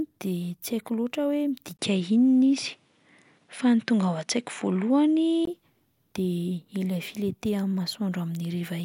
de tsy haiko loatra hoe midika inona izy, fa ny tonga ao an-tsaiko voalohany de ilay filentehan'ny masoandro amni'ny hariva